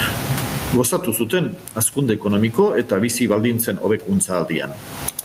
Gozatu zuten hazkunde ekonomiko eta bizi-baldintzen hobekuntza aldian.